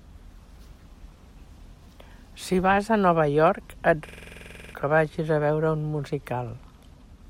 Si vas a Nova York et que vagis a veure un musical.